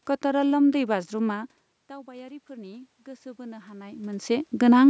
कतरल्लम दैबाज्रुमा दावबायारिफोरनि गोसो बोनो हानाय मोनसे गोनां